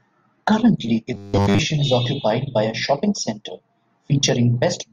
Currently its location is occupied by a shopping center featuring Best